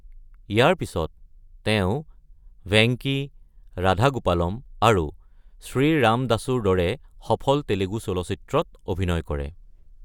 ইয়াৰ পিছত, তেওঁ ভেঙ্কি, ৰাধা গোপালম আৰু শ্ৰী ৰামদাসুৰ দৰে সফল তেলেগু চলচ্চিত্ৰত অভিনয় কৰে।